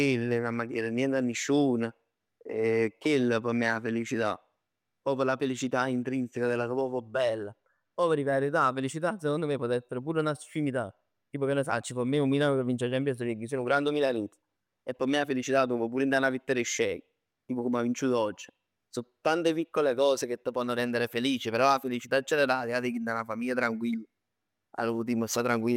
tranquilli, nun amma chier nient 'a nisciun. E chell p' me è 'a felicità. Proprj la felicità intrinseca, chella proprio bella. Poj v' dic 'a verità, 'a felicità secondo me pot' essere pure 'na scimità. Tipo che ne sacc, p' me 'o Milan che vince 'a Champions League. Ij song nu grande milanista e p' me 'a felicità 'a truov pur dint 'a 'na vittoria scem. Tipo comm 'a vinciut oggi. So tante piccole cose che t' ponn rendere felici, però 'a felicità generale ij 'a veg dint 'a 'na famiglia tranquilla. Arò putimm sta tranquilli